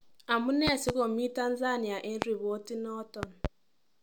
Amunee sikomii Tanzania en ripotinoton.